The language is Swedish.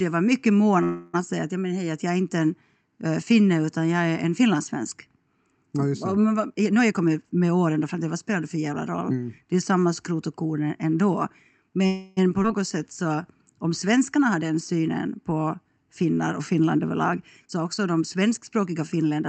då jag var mycket mån att säga att, ja, men hej, att jag är inte en äh, finne utan jag är en finlandssvensk. Ja, och, men, nu har jag kommit med åren fram till vad spelar det för jävla roll? Mm. Det är samma skrot och korn ändå. Men på något sätt så om svenskarna har den synen på finnar och Finland överlag så har också de svenskspråkiga finländarna,